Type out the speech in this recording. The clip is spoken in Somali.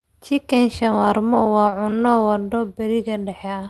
Chicken shawarma waa cunto waddo bariga dhexe ah.